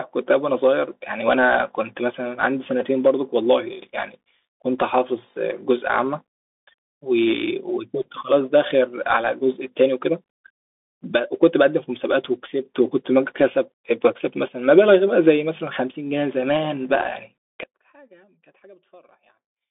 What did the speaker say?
كنت وانا صغير يعني وانا كنت مثلا عندي سنتين برضك والله يعني كنت حافظ جزء عامة و... وكنت خلاص داخل على الجزء التاني وكده ب... وكنت بقدم في مسابقات وكسبت وكنت ما كسب بكسب مثلا مبالغ بقى زي مثلا 50 جنيه زمان بقى يعني